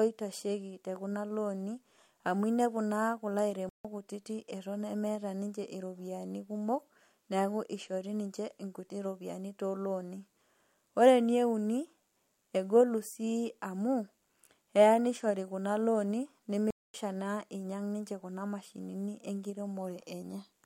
loitasheiki tekuna looni amu inepu naa kulo airemok kutiti eton emeeta ninche iropiyiani kumok neeku ishori ninche inkuti ropiyiani tolooni . Ore eneuni egolu sii amu eya nishori kuna looni nimitosha naa inyangu kuna mashinini enkiremore enye.